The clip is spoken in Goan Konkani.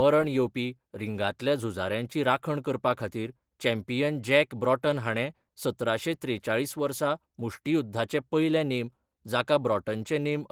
मरण येवपी रिंगांतल्या झुजाऱ्यांची राखण करपाखातीर चॅम्पियन जॅक ब्रॉटन हाणें सतराशें त्रेचाळीस वर्सा मुष्टियुध्दाचे पयले नेम, जाका ब्रॉटनचे नेम